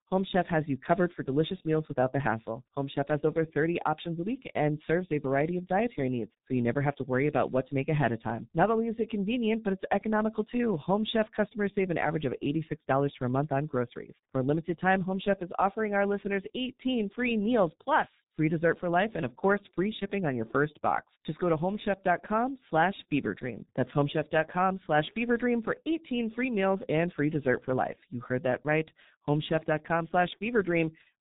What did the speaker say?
Home Chef has you covered for delicious meals without the hassle. Home Chef has over 30 options a week and serves a variety of dietary needs, so you never have to worry worry about what to make ahead of time. Not only is it convenient, but it's economical too. Home Chef customers save an average of $86 per month on groceries. For a limited time, Home Chef is offering our listeners 18 free meals plus free dessert for life and of course, free shipping on your first box. Just go to homechef.com slash feverdream. That's homechef.com slash feverdream for 18 free meals and free dessert for life. You heard that right. Homechef.com slash feverdream